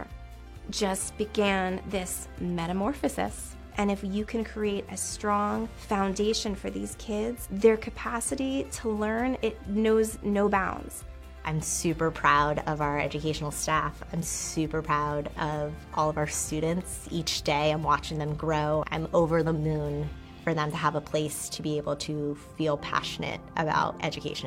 just began this metamorphosis and if you can create a strong foundation for these kids, their capacity to learn, it knows no bounds. I'm super proud of our educational staff. I'm super proud of all of our students. Each day I'm watching them grow. I'm over the moon for them to have a place to be able to feel passionate about education